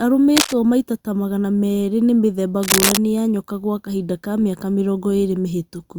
arũmĩtwo maita ta magana meerĩ nĩ mĩthemba ngũrani ya nyoka gwa kahinda ka mĩaka mĩrongo ĩrĩ mĩhĩtũku.